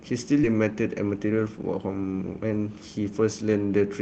he still method and materials from whom when he first learnt the